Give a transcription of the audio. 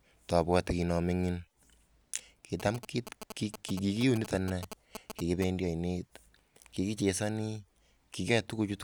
ako abwati kemingin kokiabwati kikibendi ainet AK kechesoni Kou lochuton ako